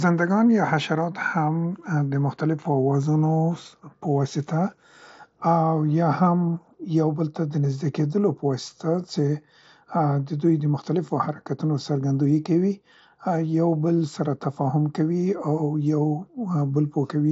خزنده ګان او یا حشرات هم د مختلفو اوازونو سس په واسطه او یا هم یو بل ته د نیزدې کیدلو په واسطه څې ا د دوی د مختلفو حرکتونو څرګندویي کوي، ا یو بل سره تفاهم کوي او یو ا بل پوه کوي